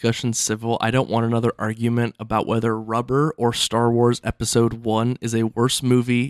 discussions civil. I don't want another argument about whether Rubber or Star Wars Episode 1 is a worse movie.